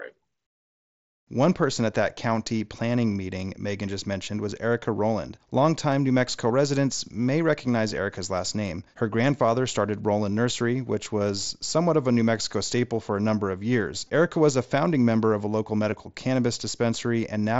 One person at that county planning meeting Megan just mentioned was Erica Roland. Longtime New Mexico residents may recognize Erica's last name. Her grandfather started Roland Nursery, which was somewhat of a New Mexico staple for a number of years. Erica was a founding member of a local medical cannabis dispensary and now